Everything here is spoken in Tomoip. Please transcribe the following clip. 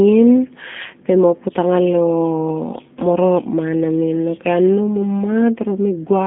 min per mo putanga lo mo ro mana min ok a nnou mo mma toro me gua